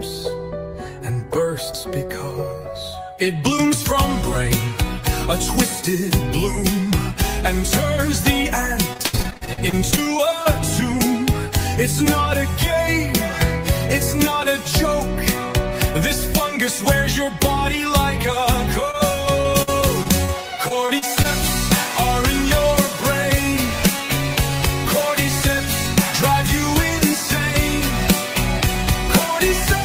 and bursts because it blooms from brain, a twisted bloom, and turns the ant into a tomb. It's not a game, it's not a joke. This finger swears your body like a cold. Cordyceps are in your brain. Cordyceps drive you insane. Cordyceps